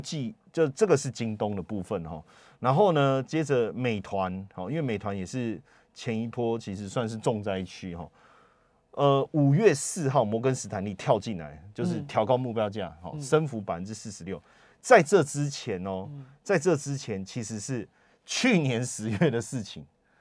际就这个是京东的部分哈，然后呢，接着美团，好，因为美团也是前一波其实算是重灾区哈，呃，五月四号摩根斯坦利跳进来，就是调高目标价，好，升幅百分之四十六。在这之前哦，在这之前其实是去年十月的事情，